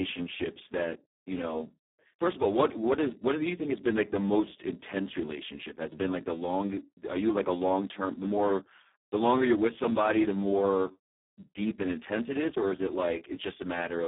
relationships that, you know, first of all, what what is what do you think has been like the most intense relationship? Has it been like the long are you like a long term the more the longer you're with somebody, the more deep and intense it is, or is it like it's just a matter